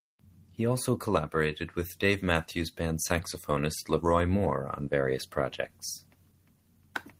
He also collaborated with Dave Matthews Band saxophonist LeRoi Moore on various projects.